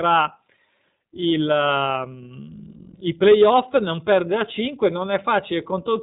giocherà il, um, i playoff, non perde a 5, non è facile contro il